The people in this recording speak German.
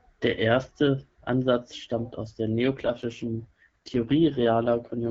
Der erste Ansatz stammt aus der neoklassischen "Theorie realer